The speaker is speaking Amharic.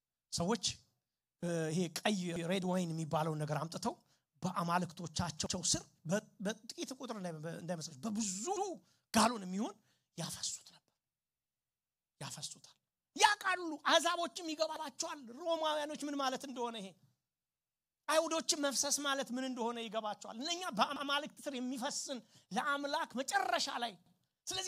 ሰዎች ይሄ ቀይ ሬድ ዋይን የሚባለውን ነገር አምጥተው በአማልክቶቻቸው ስር በጥቂት ቁጥር እንዳይመስላችሁ በብዙ ጋሎን የሚሆን ያፈሱት ነበር ያፈሱታል ያቃሉ አዛቦችም ይገባቸዋል ሮማውያኖች ምን ማለት እንደሆነ ይሄ አይሁዶችን መፍሰስ ማለት ምን እንደሆነ ይገባቸዋል እነኛ በአማልክት ስር የሚፈስን ለአምላክ መጨረሻ ላይ ስለዚህ